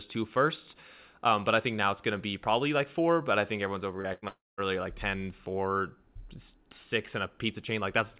just two firsts. Um, but I think now it's going to be probably like four, but I think everyone's overreacting. earlier, like 10, four, six and a pizza chain like that's